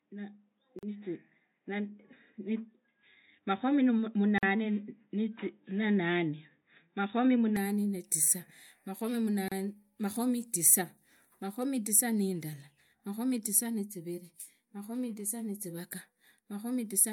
Naaa nizi naa makhomi numunane nizi nanane, makhomi munane na tisa, makhomi munane, makhomi tisa, makhomi tisa nindala, makhomi tisa niziviri, makhomi tisa nizivaga, makhomi tisa